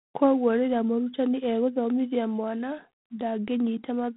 Kwoguo rĩrĩa mũrutani e-gũthomithia mwana ndangĩnyita